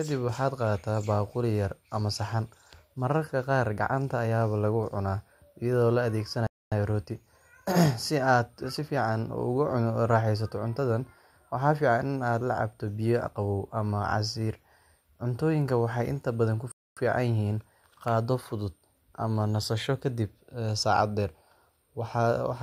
Kadib waxaad qaadataa baaquli yar ama saxan, mararka qaar gacanta ayaaba lagu cunaa iyadoo loo adeegsado rooti. Si aad si fiican ugu raaxaysato cuntadan, waxaa fiican in aad la cabto biyo qabow ama casiir. Cuntooyinkan waxay inta badan ku fiican yihiin qado fudud ama nasasho kaddib socod dheer.